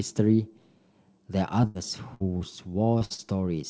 history there others whose war stories